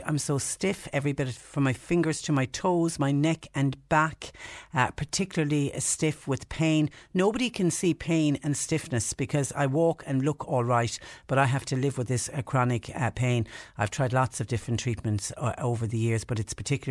I'm so stiff, every bit from my fingers to my toes, my neck and back, uh, particularly stiff with pain. Nobody can see pain and stiffness because I walk and look all right, but I have to live with this uh, chronic uh, pain. I've tried lots of different treatments uh, over the years, but it's particularly